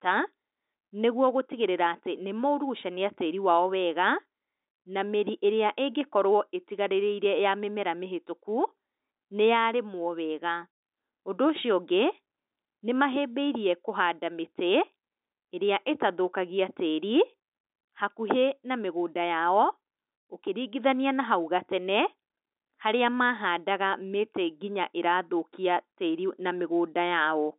nĩguo gũtigĩrĩra atĩ nĩmaũrucania tĩri wao wega na mĩri ĩrĩa ĩngĩkorwo ĩtiganĩrĩire ya mĩmera mĩhĩtũku nĩyarĩmwo wega, ũndũ ũcio ũngĩ ,nĩmahĩmbĩire kũhanda mĩtĩ ĩrĩa ĩtathũkagia tĩri hakuhĩ na mĩgũnda yao ũkĩringithania na hau gatene harĩa mahandaga mĩtĩ nginya ĩrathũkia tĩri na mĩgũnda yao.